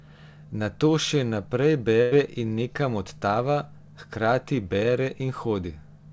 Nato še naprej bere in nekam odtava, hkrati bere in hodi.